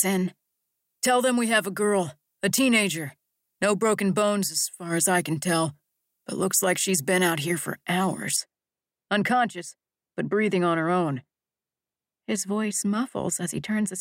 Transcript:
in. Tell them we have a girl, a teenager. No broken bones as far as I can tell, but looks like she's been out here for hours. Unconscious, but breathing on her own. His voice muffles as he turns his